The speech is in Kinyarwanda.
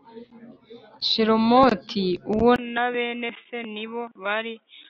Shelomoti uwo na bene se ni bo bari